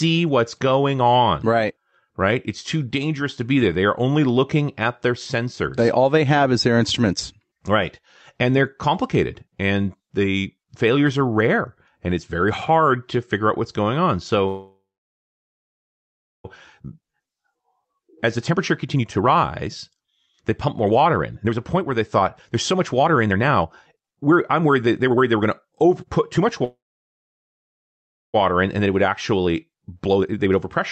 see what's going on. Right. Right? It's too dangerous to be there. They are only looking at their sensors. They all they have is their instruments. Right. And they're complicated and the failures are rare and it's very hard to figure out what's going on. So as the temperature continued to rise, they pumped more water in. And there was a point where they thought there's so much water in there now. We're, I'm worried that they were worried they were going to over put too much water in and that it would actually blow, they would overpressurize